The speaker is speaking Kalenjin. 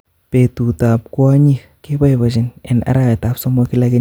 Petutap kwonyik kepoipoenchin en arawetap somok kila